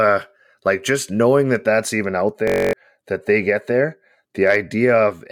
uh, like just knowing that that's even out there, that they get there. The idea of